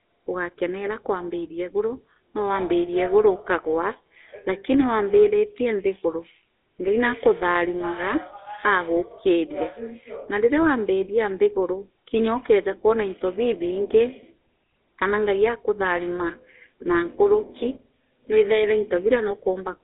ugakenera kwambiria iguru noowambirie iguru likagwaa lakini waambiritie nthigura Ngai naakutherimaga aagukina na riria waambiri nthiguru nyookeeja kwoore into